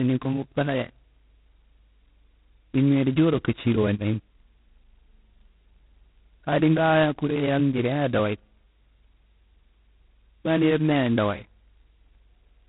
ni kumbu fadaye bimia adi joworo kiciro fanni. Adi ngaayo kore yam njirea ye dowoi, yal yernea ye ndowoi,